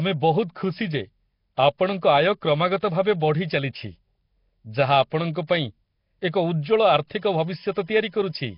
ଆମେ ବହୁତ ଖୁସି ଯେ ଆପଣଙ୍କ ଆୟ କ୍ରମାଗତ ଭାବେ ବଢ଼ିଚାଲିଛି ଯାହା ଆପଣଙ୍କ ପାଇଁ ଏକ ଉଜ୍ଜ୍ୱଳ ଆର୍ଥିକ ଭବିଷ୍ୟତ ତିଆରି କରୁଛି!